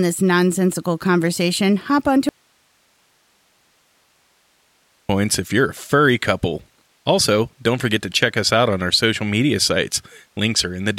this nonsensical conversation, hop onto points if you're a furry couple. Also, don't forget to check us out on our social media sites. Links are in the